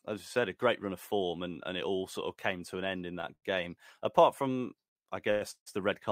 as you said, a great run of form, and and it all sort of came to an end in that game. Apart from, I guess, the red